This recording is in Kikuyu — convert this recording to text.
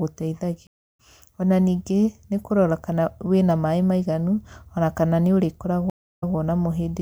gũgũteithagia. Ona ningĩ, nĩ kũrora kana wĩna maĩ maiganu ona kana nĩ ũrĩkoragwo namo hĩndĩ